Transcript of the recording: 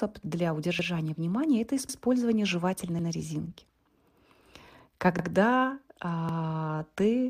для удержания внимания – это использование жевательной резинки. Когда а, ты